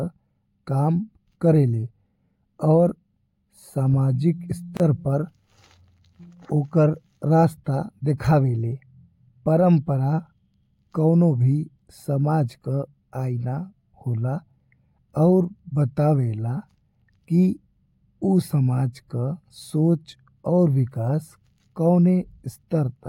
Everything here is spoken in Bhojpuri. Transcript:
काम करेला और सामाजिक स्तर पर ओकरा रास्ता देखावेला, परंपरा कऊनो भी समाज का आईना होला। और बतावेला कि ऊ समाज का सोच और विकास कउने स्तर